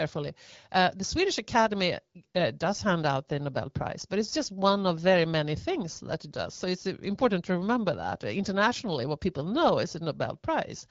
carefully. Uh, the Swedish Academy uh, does hand out the Nobel Prize, but it's just one of very many things that it does. So it's uh, important to remember that. Uh, internationally, what people know is a Nobel Prize.